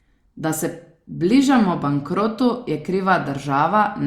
Da se bližamo bankrotu, je kriva država,